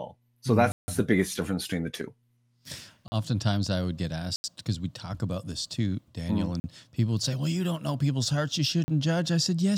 well. So mm. that's the biggest difference between the two. Oftentimes, I would get asked because we talk about this too, Daniel, mm. and people would say, "Well, you don't know people's hearts. You shouldn't judge." I said, "Yes,